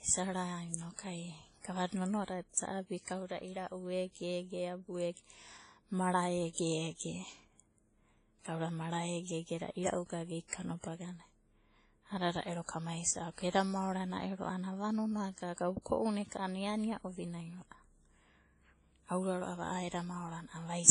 Isa ra inokai gavada nonoadada isa abi kauda ira'u egege abu ege, mara egege. Kauda mara egege ira'u gaga ia kanobaganai a'adada ero kama isa'aku. Eda maorada ero a'ana ava nonoagaga uko'una eka eania ovinai ro'ava. Aura ro'ava a'a eda maorana a'ana